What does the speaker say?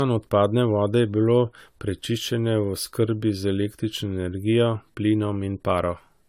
odpadne vode je bilo prečiščene v oskrbi z električno energijo, plinom in paro.